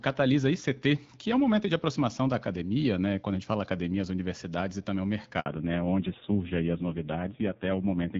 Catalisa ICT, que é um momento de aproximação da academia, né? Quando quando a gente fala academia, as universidades e também o mercado, né? Onde surgem aí as novidades e até o momento em